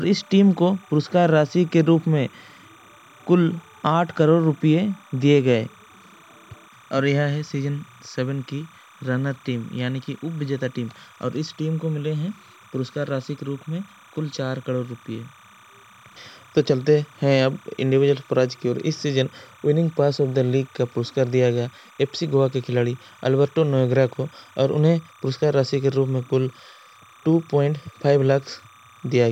इस टीम को पुरस्कार राशि के रूप में कुल आठ करोड़ रुपये दिए गए और यह है सीजन सेवन की रनर टीम यानी कि उप विजेता टीम और इस टीम को मिले हैं पुरस्कार राशि के रूप में कुल चार करोड़ रुपये तो चलते हैं अब इंडिविजुअल प्राइज की ओर इस season winning pass of the league का पुरस्कार दिया गया एफसी गोवा के खिलाड़ी अल्बर्टो नोएग्रा को और उन्हें पुरस्कार राशि के रूप में कुल टू पॉइंट फाइव लाख दिया